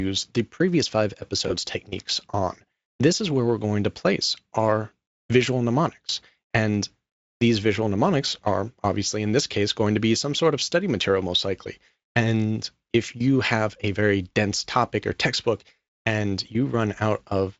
use the previous five episodes techniques on. This is where we're going to place our visual mnemonics. And these visual mnemonics are obviously, in this case, going to be some sort of study material, most likely. And if you have a very dense topic or textbook and you run out of